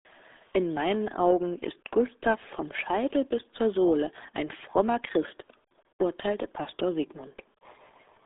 In meinen Augen ist Gustav vom Scheitel bis zur Sohle ein frommer Christ, urteilte Pastor Sigmund.